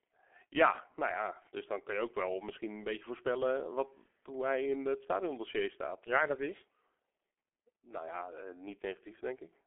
Ja, nou ja, dus dan kan je ook wel misschien een beetje voorspellen wat, hoe hij in het stadiondossier staat. Ja, dat is? Nou ja, niet negatief, denk ik.